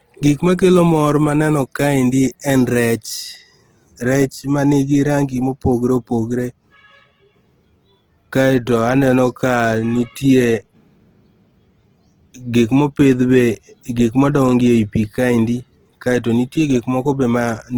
Gik makelo mor maneno kaendi en rech. Rech manigirangi mopogore opogore. Kaeto aneno ka nitie gik mopidh be gik madongo e pii kaendi. Kae to nitie gik moko be manitie